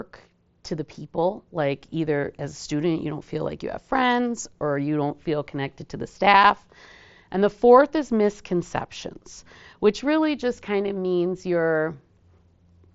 to the people. Like either as a student, you don't feel like you have friends or you don't feel connected to the staff. And the fourth is misconceptions, which really just kind of means your